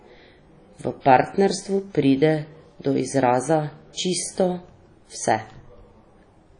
V partnerstvu pride do izraza čisto vse!